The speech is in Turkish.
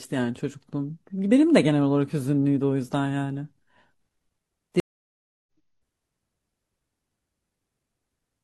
yani çocukluğum. Benim de genel olarak hüzünlüydü o yüzden yani